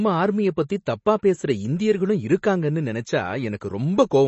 ஆர்மியை பத்தி தப்பா பேசுற இந்தியர்களும் இருக்காங்கன்னு நினைச்சா எனக்கு ரொம்ப கோபம்